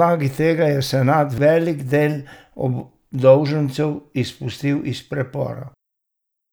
podlagi tega je senat velik del obdolžencev izpustil iz pripora.